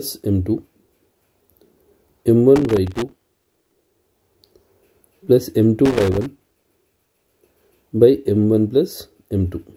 plus m2 m1 y2 plus m2 y1 by m1 plus m2